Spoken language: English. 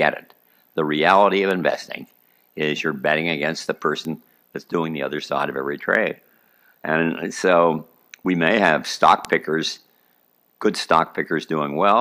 it. The reality of investing is you're betting against the person that's doing the other side of every trade. And so we may have stock pickers, good stock pickers doing well,